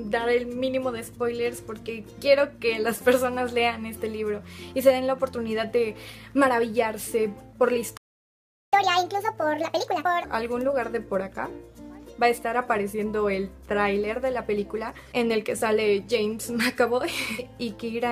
dar el mínimo de spoilers porque quiero que las personas lean este libro y se den la oportunidad de maravillarse por la historia e incluso por la película. Por algún lugar de por acá va a estar apareciendo el tráiler de la película en el que sale James McAvoy y Kira